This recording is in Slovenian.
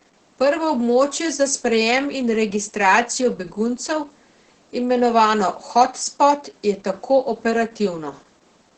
Prvo območje za sprejem in registracijo beguncev, imenovano hotspot, je tako operativno.